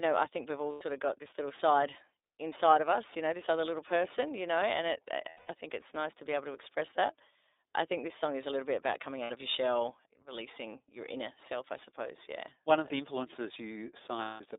know, I think we've all sort of got this little side inside of us, you know, this other little person, you know, and it I think it's nice to be able to express that. I think this song is a little bit about coming of your shell, releasing your inner self, I suppose. Yeah. One of the influences you cite is the